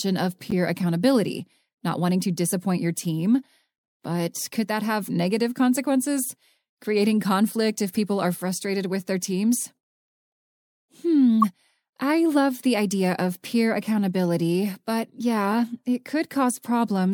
of peer accountability, not wanting to disappoint your team. But could that have negative consequences? Creating conflict if people are frustrated with their teams? Hmm, I love the idea of peer accountability, but yeah, it could cause problems,